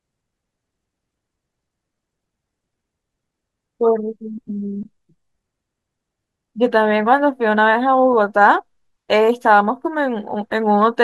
Pobrecito. Yo también cuando fui una vez a Bogotá, eh, estábamos como en, un en un hotel